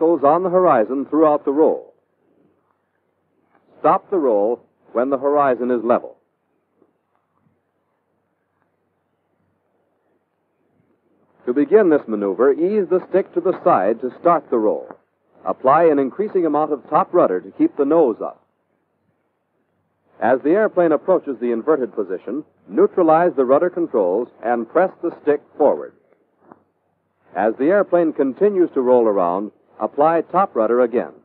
circles on the horizon throughout the roll. Stop the roll when the horizon is level. To begin this maneuver, ease the stick to the side to start the roll. Apply an increasing amount of top rudder to keep the nose up. As the airplane approaches the inverted position, neutralize the rudder controls and press the stick forward. As the airplane continues to roll around, apply top rudder again.